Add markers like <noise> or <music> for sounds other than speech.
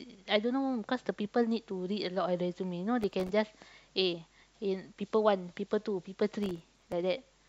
<noise> I don't know because the people need to read a lot of resume you know they can just eh eh people one people two people three like that